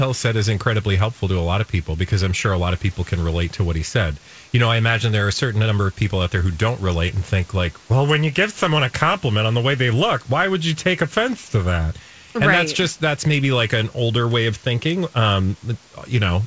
Hill said is incredibly helpful to a lot of people because I'm sure a lot of people can relate to what he said. You know, I imagine there are a certain number of people out there who don't relate and think, like, well, when you give someone a compliment on the way they look, why would you take offense to that? and right. that's just that's maybe like an older way of thinking. Um, you know,